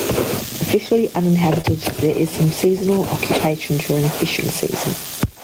Officially uninhabited, there is some seasonal occupation during fishing season.